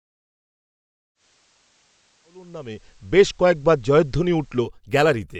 শেষ কুড়ি মিনিট, নতুন ব্রাজিলিয়ান পাওলোর নামে, বেশ, কয়েকবার জয়ধ্বনি উঠল, গ্যালারিতে